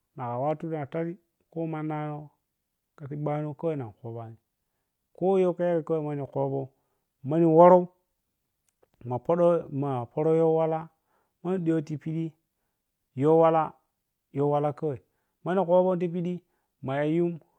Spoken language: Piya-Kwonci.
naga wattu nga tad ko makarnagano ka sibbano kawa niga kobani ko yow mani kobou mani wprou ma poro poro yowala mani ɗiyo tipidi yowala, yowala. kawai mani diyy tipidi. yowala yowala kawai manikopontipidi ma’a yum